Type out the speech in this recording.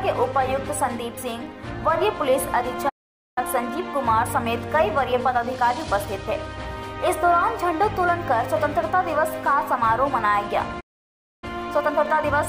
के उपायुक्त संदीप सिंह वरीय पुलिस अधीक्षक संजीव कुमार समेत कई वरीय पदाधिकारी उपस्थित थे इस दौरान झंडोत्तोलन कर स्वतंत्रता दिवस का समारोह मनाया गया स्वतंत्रता दिवस